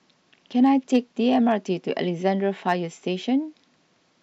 can I take the M R T to Alexandra Fire Station